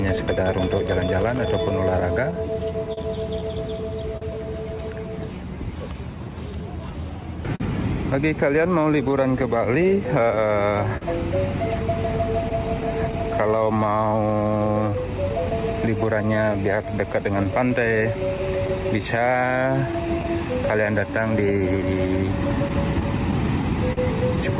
sekedar untuk jalan-jalan ataupun olahraga. bagi kalian mau liburan ke Bali uh, kalau mau liburannya biar dekat dengan pantai bisa kalian datang di